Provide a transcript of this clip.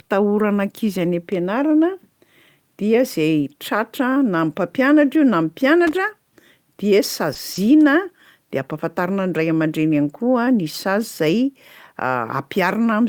am'fampitahorana ankizy any am-pianarana dia zay tratra na ny mpampianatra io na ny mpianatra de saziana, de ampahafantarina ny ray aman-dreny ihany koa ny sazy zay hampiharina